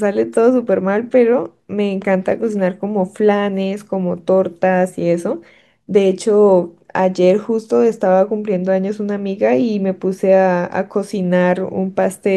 sale todo súper mal, pero me encanta cocinar como flanes, como tortas y eso. De hecho, ayer justo estaba cumpliendo años una amiga y me puse a, a cocinar un pastel